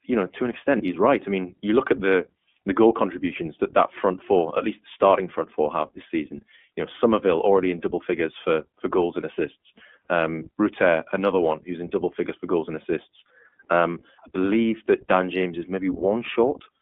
you know, to an extent, he's right. I mean, you look at the the goal contributions that that front four, at least the starting front four, have this season. You know, Somerville already in double figures for for goals and assists. Um, another one who's in double figures for goals and assists. Um, I believe that Dan James is maybe one short